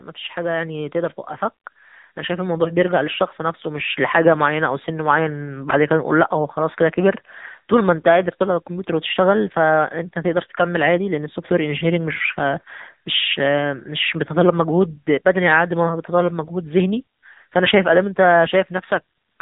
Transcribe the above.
ما فيش حاجه يعني تقدر توقفك انا شايف الموضوع بيرجع للشخص نفسه مش لحاجه معينه او سن معين بعد كده نقول لا هو خلاص كده كبر طول ما انت قادر تطلع الكمبيوتر وتشتغل فانت تقدر تكمل عادي لان السوفت وير انجينيرنج مش مش مش بيتطلب مجهود بدني على قد ما هو بيتطلب مجهود ذهني فانا شايف ادام انت شايف نفسك